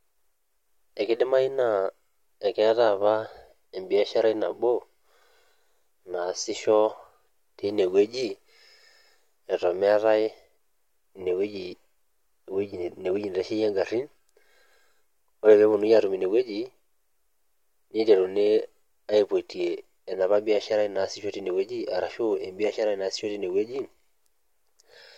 Ekeidimai naa ekeatai apa embiasharai nabo naasisho teinewueji eton meetai inewueji, inewueji neitasheyie ngarrin. Ore peepuonuni aatum inewueji neiteruni aipotie enapa biasharai naasisho teinewueji arashu embiasharai naasisho tinewueji